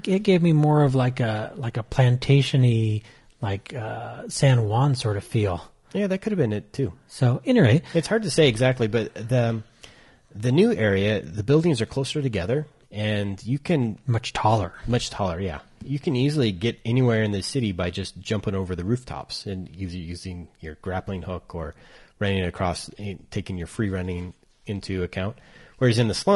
it gave me more of like a like a plantationy, like uh, San Juan sort of feel. Yeah, that could have been it too. So, anyway, it's hard to say exactly, but the the new area, the buildings are closer together and you can much taller. Much taller, yeah. You can easily get anywhere in the city by just jumping over the rooftops and either using your grappling hook or running across eh, taking your free running into account. Whereas in the slums,